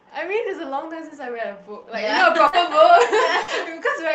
I mean it's a long time since I read a book like you know a proper book because right